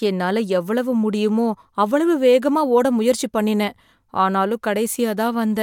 என்னால எவ்வளவு முடியுமோ அவ்வளவு வேகமா ஓட முயற்சி பண்ணினேன், ஆனாலும் கடைசியா தான் வந்தேன்.